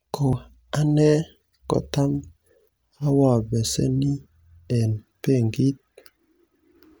ko anee kotam apapeseni eng benkit